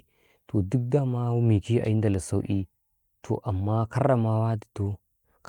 dik dama mekeyi ai ndala sauki toh amma karramawane tai ka